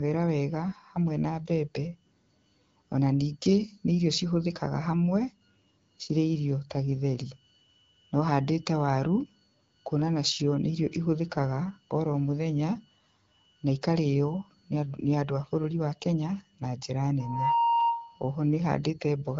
wega hamwe na mbembe. Ona ningĩ nĩ irio cihũthĩkaga hamwe cirĩ irio ta gĩtheri. Nĩ handĩte waru kuona nacio nĩ irio ihũthĩkaga oro mũthenya na ikarĩo nĩ andũ a bũrũri wa Kenya na njĩra nene. Oho nĩ handĩte mboga